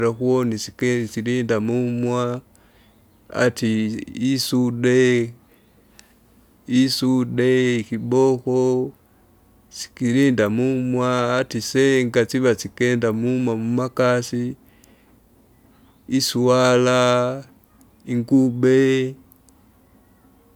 ukuoni isike silinda mumwa, ati isude, isude ikiboko, sikilinda mumwa ata isenga, siva sikenda mumwa mumakasi, iswara, ingube.